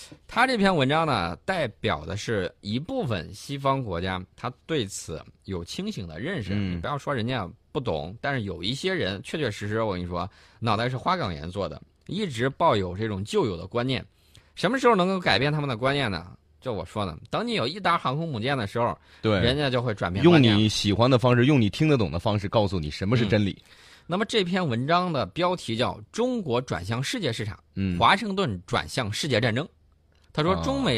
他这篇文章呢，代表的是一部分西方国家，他对此有清醒的认识。你不要说人家。不懂，但是有一些人确确实实，我跟你说，脑袋是花岗岩做的，一直抱有这种旧有的观念。什么时候能够改变他们的观念呢？就我说的，等你有一搭航空母舰的时候，对，人家就会转变。用你喜欢的方式，用你听得懂的方式，告诉你什么是真理。那么这篇文章的标题叫《中国转向世界市场，华盛顿转向世界战争》。他说，中美